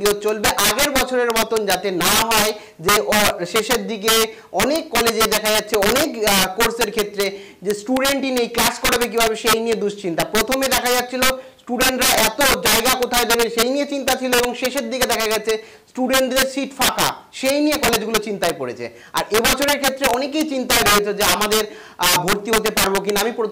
চলবে আগের বছরের মতন যাতে না হয় যে শেষের দিকে অনেক কলেজে দেখা যাচ্ছে অনেক কোর্সের ক্ষেত্রে যে স্টুডেন্টই নেই ক্লাস করাবে কীভাবে সেই নিয়ে দুশ্চিন্তা প্রথমে দেখা যাচ্ছিল স্টুডেন্টরা এত জায়গা কোথায় দেবে সেই নিয়ে চিন্তা ছিল এবং শেষের দিকে দেখা গেছে স্টুডেন্টদের সিট ফাঁকা সেই নিয়ে কলেজগুলো চিন্তায় পড়েছে আর এবছরের ক্ষেত্রে অনেকেই চিন্তায় রয়েছে যে আমাদের ভর্তি হতে পারবো কিনা আমি প্রথম